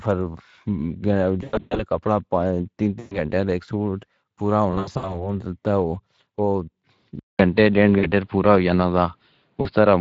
پر جڈا پہلے کپڑا پالے تین گھنٹے لیکس اُٹھ پورا ہوݨا تھا۔ گھنٹے ڈیڑھ گھنٹے پورا ہویا نئیں تھا۔ اس طرح